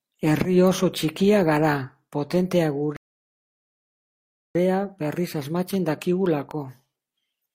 Herri oso txikia gara, potentea gurea berriz asmatzen dakigulako.